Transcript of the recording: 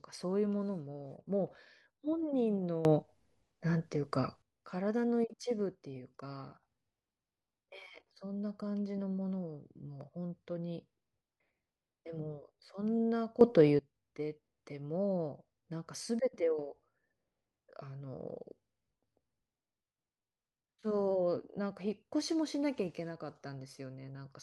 かそういうものも、もう本人の、なんていうか、体の一部っていうか、そんな感じのものをもう本当に、でも、そんなこと言ってても、なんか全てを、あの、そう、なんか引っ越しもしなきゃいけなかったんですよね、なんか